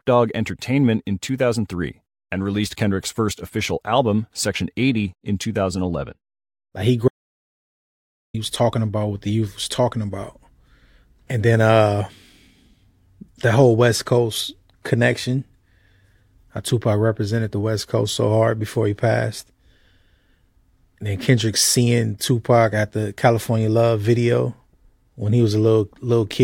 Dog Entertainment in 2003 and released Kendrick's first official album, Section 80, in 2011. he grabbed He was talking about what the youth was talking about. And then uh the whole West Coast connection. How Tupac represented the West Coast so hard before he passed. And then Kendrick seeing Tupac at the California Love video when he was a little little kid